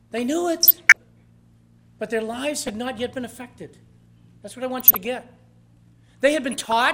they knew it but their lives had not yet been affected. That's what I want you to get. They had been taught,